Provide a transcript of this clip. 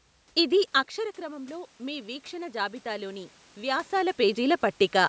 ఇది అక్షర క్రమంలో మీ వీక్షణ జాబితా లోని వ్యాసాల పేజీల పట్టిక.